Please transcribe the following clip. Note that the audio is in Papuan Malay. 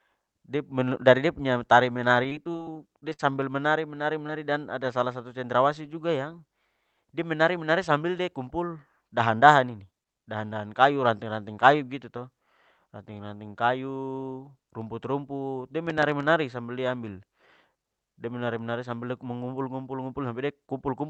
dari de punya tari menari itu, de sambil menari menari menari- dan ada salah satu cendrawasih juga yang de menari menari- sambil de kumpul dahan-dahan ini. Dahan-dahan kayu, ranting-ranting kayu begitu to ranting-ranting kayu-, rumput-rumput. De menari-menari sambil de ambil. De menari-menari sambil de mengumpul ngumpul ngumpul- sampe de kumpul kumpul